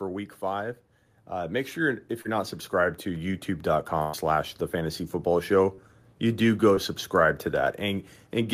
week five? Uh, make sure if you're not subscribed to youtube.com slash the fantasy football show, you do go subscribe to that and, and